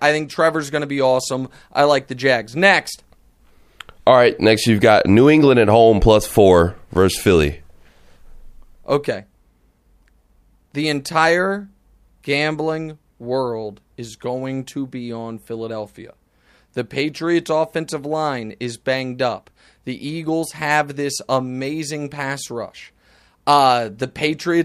I think Trevor's going to be awesome. I like the Jags. Next. All right, next you've got New England at home plus 4 versus Philly. Okay. The entire gambling world is going to be on Philadelphia. The Patriots' offensive line is banged up. The Eagles have this amazing pass rush. Uh, the Patriots